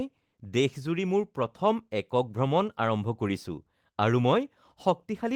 দেশজুৰি মোৰ প্ৰথম একক ভ্ৰমণ আৰম্ভ কৰিছো আৰু মই শক্তিশালী